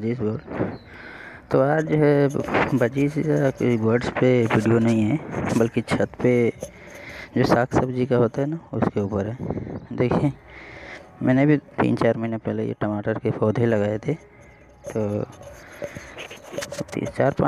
budgies board तो आज जो है बजीज की वर्ड्स पे वीडियो नहीं है बल्कि छत पे जो साग सब्जी का होता है ना उसके ऊपर है देखिए मैंने भी तीन चार महीने पहले ये टमाटर के पौधे लगाए थे तो चार